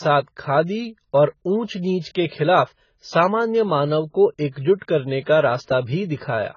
साथ खादी और ऊंच नीच के खिलाफ सामान्य मानव को एकजुट करने का रास्ता भी दिखाया।